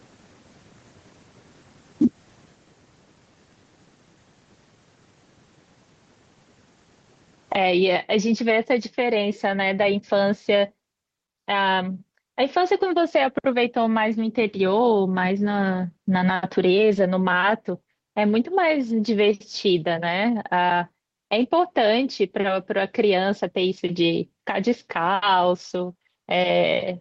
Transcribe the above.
É, e a a gente vê essa diferença, né, da infância. Ah, a infância, é quando você aproveitou mais no interior, mais na, na natureza, no mato, é muito mais divertida, né? Ah, é importante para para a criança ter isso de ficar descalço, é,